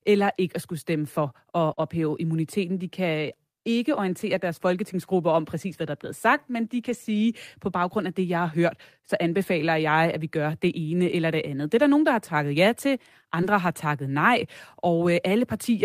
eller ikke at skulle stemme for at ophæve immuniteten. De kan ikke orientere deres folketingsgruppe om præcis, hvad der er blevet sagt, men de kan sige, på baggrund af det, jeg har hørt, så anbefaler jeg, at vi gør det ene eller det andet. Det er der nogen, der har takket ja til, andre har takket nej, og øh, alle partier